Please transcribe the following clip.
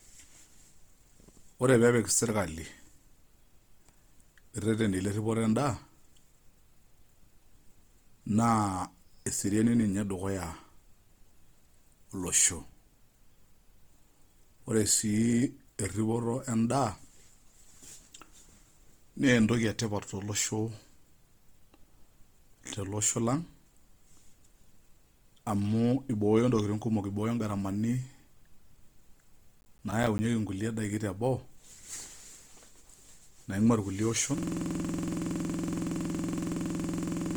Ore pepik serkali irereteni leripito endaa na eseriani edukuya olosho ore sii eripoto endaa na entoki entoki etipat tenkop aang amu iboyo ntokitin kumol amu ibooyo ntokitin kumok naingua rkulie oshon